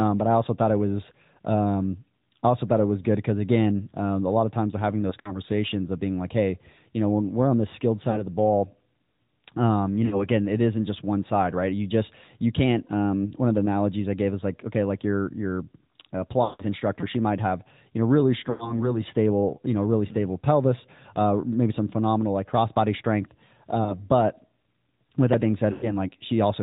Um, but I also thought it was um, I also thought it was good because again, uh, a lot of times having those conversations of being like, hey, you know, when we're on the skilled side the ball, um, you again, it isn't just one side, right? You just you can't. Um, one of the analogies I gave is like, okay, like your your uh, Pilates instructor, she might have you know really strong, really stable, you know, really stable pelvis, uh, maybe some phenomenal like crossbody strength, uh, but with that being said, like she also